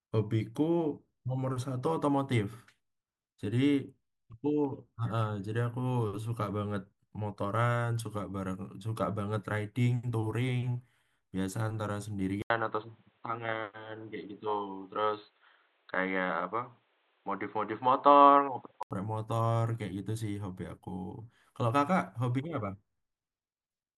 hobiku nomor satu otomotif. Jadi aku eh, eh, jadi aku suka banget motoran, suka bareng, suka banget riding, touring. Biasa antara sendirian atau sama pasangan kayak gitu. Terus kayak apa? Modif-modif motor, ngoprek-ngoprek motor kayak gitu sih hobi aku. Kalau kakak hobinya apa?